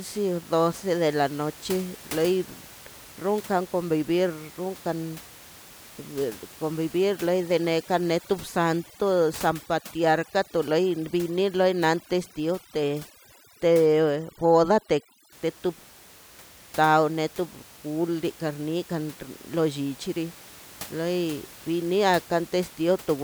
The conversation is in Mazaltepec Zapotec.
once doce de la noche lei rrunkan convivir rrunkan convivir leiga leiga le tu bzan todos sampatiar katꞌ li loi bini ant estiote te kodate de tub ta netub ikar nikan lo llichiri loi biniaka